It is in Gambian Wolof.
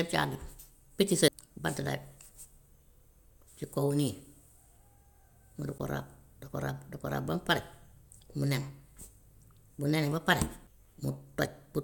nekk ci àll bi, piccu sëriñ bant rek, ci kaw nii mun na ko koo ràbb, da koo ràbb, da koo ràbb ba mu pare mu nen, mu nen ba pare mu toj, bu